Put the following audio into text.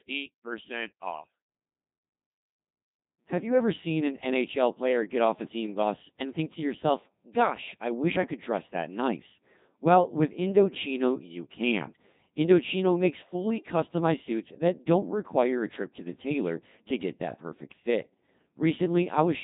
50% off. Have you ever seen an NHL player get off a team bus and think to yourself, gosh, I wish I could dress that nice? Well, with Indochino, you can. Indochino makes fully customized suits that don't require a trip to the tailor to get that perfect fit. Recently, I was